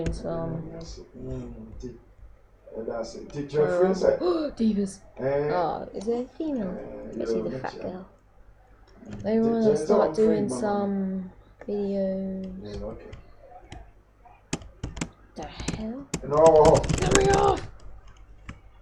some. Davis. Mm, oh, ah, is it a female? Actually, the fat girl want to start doing some videos. Yeah, The hell? No! Let me off!